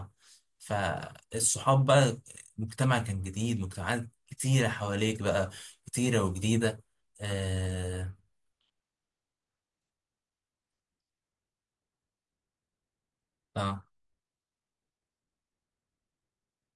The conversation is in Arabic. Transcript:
فالصحاب بقى مجتمع كان جديد مجتمعات كتيره حواليك بقى كتيره وجديده اه اه,